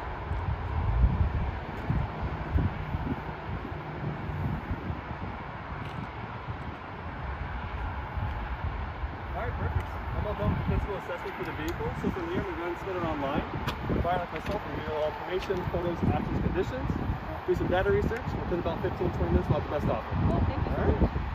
for the vehicle. So from here, I'm going to submit it online. Brian, like myself, and review all information, photos, options, conditions, do some data research. Within about 15, 20 minutes, we'll have the best offer. Well, thank you